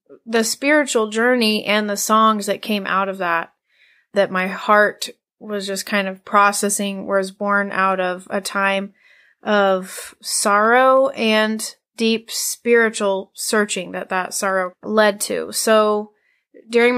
the spiritual journey and the songs that came out of that, that my heart was just kind of processing was born out of a time of sorrow and deep spiritual searching that that sorrow led to. So during